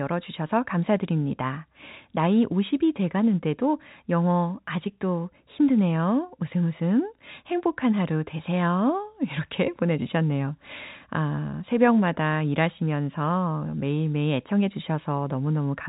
열어주셔서 감사드립니다. 나이 50이 돼가는데도 영어 아직도 힘드네요. 웃음 웃음. 행복한 하루 되세요. 이렇게 보내주셨네요. 아, 새벽마다 일하시면서 매일매일 애청해주셔서 너무너무